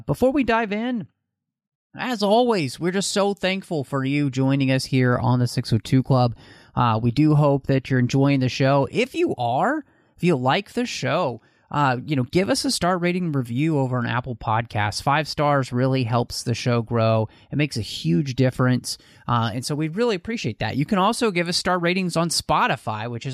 before we dive in, as always, we're just so thankful for you joining us here on the 602 Club. Uh, we do hope that you're enjoying the show. If you are, if you like the show, uh, you know, give us a star rating review over on Apple Podcasts. Five stars really helps the show grow. It makes a huge difference, uh, and so we really appreciate that. You can also give us star ratings on Spotify, which